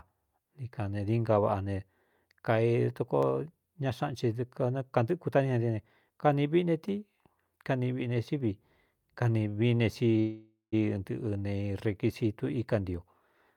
ni kaꞌan ne dinga vaꞌa ne kaitkoo ña xáꞌan chi dkandɨɨkuta ní ñati ne kani viꞌi ne tí kani viꞌi ne sí vi kani vií ne si ntɨꞌɨ ne requisitu íkan ntio